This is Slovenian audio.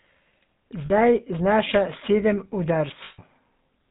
Zdaj znaša sedem udarcev.